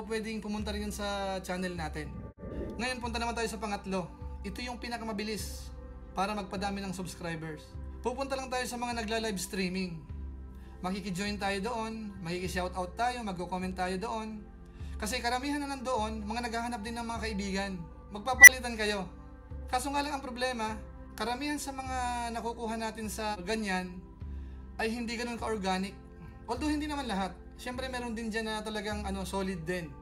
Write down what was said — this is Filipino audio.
pwedeng pumunta rin yan sa channel natin. Ngayon punta naman tayo sa pangatlo. Ito yung pinakamabilis para magpadami ng subscribers. Pupunta lang tayo sa mga nagla-live streaming. Makiki-join tayo doon, makiki-shoutout tayo, magko-comment tayo doon, kasi karamihan na nandoon, mga naghahanap din ng mga kaibigan. Magpapalitan kayo. Kaso nga lang ang problema, karamihan sa mga nakukuha natin sa ganyan ay hindi ganun ka-organic. Although hindi naman lahat. Siyempre meron din dyan na talagang ano, solid din.